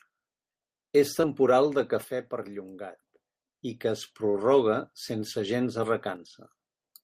És temporal de café perllongat i que es prorroga sense gens de recança.